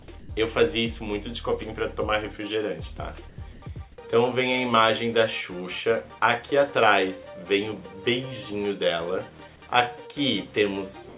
Eu fazia isso muito de copinho para tomar refrigerante, tá? Então vem a imagem da Xuxa, aqui atrás vem o beijinho dela, aqui temos